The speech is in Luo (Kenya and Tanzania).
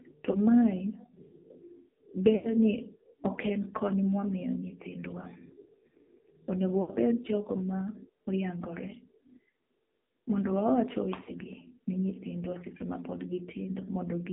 to mae, bedo ni ok en kony mwa miyo nyithindwa. Onego wabed jogo ma oyangore mondo wawacho wechegi ni nyithindwa seche mapod gitindo mondo